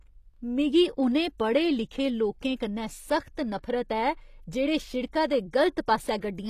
मिगी उ'नें पढ़े लिखे लोकें कन्नै सख्त नफरत ऐ जेह्ड़े शिड़का दे गलत पास्सै गड्डियां